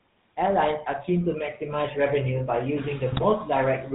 airlines are keen to maximise revenue by using the most direct